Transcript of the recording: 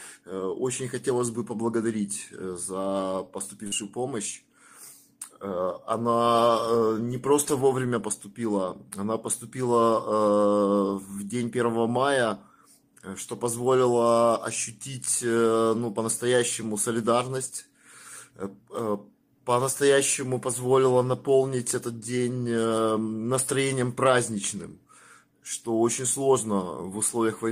Э, очень хотелось бы поблагодарить э, за поступившую помощь. Э, она не просто вовремя поступила, она поступила в день 1 мая, что позволило ощутить ну, по-настоящему солидарность, по-настоящему позволило наполнить этот день настроением праздничным – что очень сложно в условиях